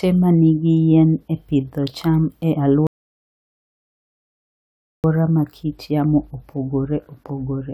ma nigi yien e pidho cham e alwora ma kit yamo opogore opogore.